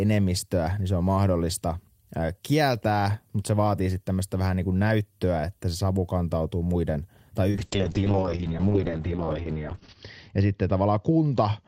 enemmistöä, niin se on mahdollista ää, kieltää, mutta se vaatii sitten tämmöistä vähän niin kuin näyttöä, että se savu kantautuu muiden tai yhtiön tiloihin ja muiden tiloihin ja, ja sitten tavallaan kunta